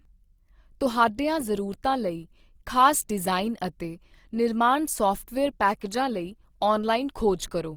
ਤੁਹਾਡੀਆਂ ਜ਼ਰੂਰਤਾਂ ਲਈ ਖਾਸ ਡਿਜ਼ਾਇਨ ਅਤੇ ਨਿਰਮਾਣ ਸਾਫਟਵੇਅਰ ਪੈਕੇਜਾਂ ਲਈ ਔਨਲਾਈਨ ਖੋਜ ਕਰੋ।